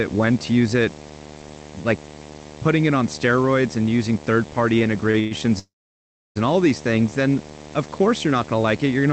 it, when to use it, like putting it on steroids and using third party integrations and all these things, then of course you're not going to like it. You're going to